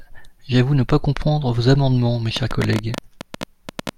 j’avoue ne pas comprendre vos amendements, mes chers collègues.